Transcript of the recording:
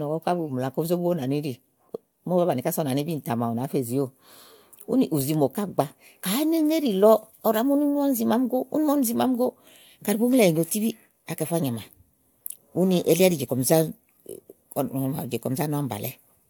nɔ ówo ká bù mla kó zó bu ówó nàani íɖì. ímɛ̀ ówó bàá banìi ówó nàa màawu nàá fe ibi íìntã ziówò úni ù zimò ká gbàa. Kayi é né ŋe íɖì lɔ úni ɔwɔ ɖàa yá ni úni zi màámi go, úni ma úni zi ùŋò àámi go kaɖi bùú ŋlèèwɛ́ nyo tíbí, àá kɛ fá nyàmà. úni elí ɛɖí jè kɔɔ̀m je aɔnɔ màaké jè kɔm zá nɔ ámí bàlɛ.